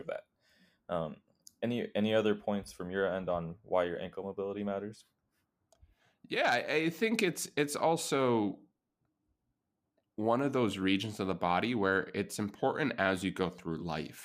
of that. Um, any any other points from your end on why your ankle mobility matters? Yeah, I think it's it's also one of those regions of the body where it's important as you go through life.